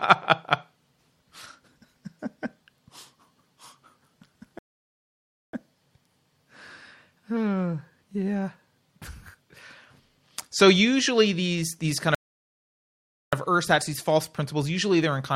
yeah. so usually these these kind of ersatz, these false principles, usually they're in